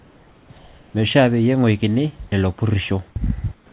Meishaa peyie eunkini lelo porrisho